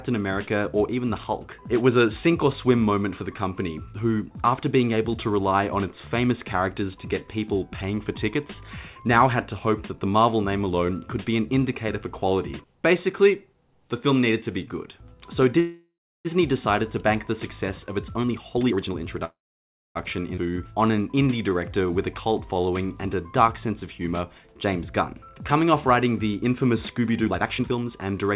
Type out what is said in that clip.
America, or even the Hulk. It was a sink or swim moment for the company, who, after being able to rely on its famous characters to get people paying for tickets, now had to hope that the Marvel name alone could be an indicator for quality. Basically, the film needed to be good. So Disney decided to bank the success of its only wholly original introduction in 2 on an indie director with a cult following and a dark sense of humour, James Gunn. Coming off writing the infamous Scooby-Doo live-action films and